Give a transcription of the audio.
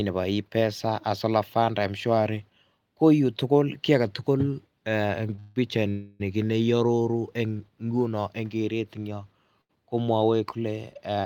nebo ipesa, hustlerfund, mhwari. Ko yu tugul eng pichaini ko kit ne iaroru nguno eng keretnyo komwawei kole